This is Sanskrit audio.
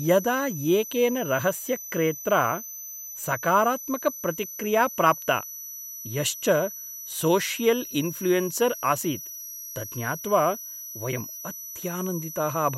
यदा एकेन रहस्यक्रेत्रा सकारात्मकप्रतिक्रिया प्राप्ता, यश्च सोशियल् इन्फ़्ल्यूयेन्सर् आसीत्, तज्ज्ञात्वा वयं अत्यानन्दिताः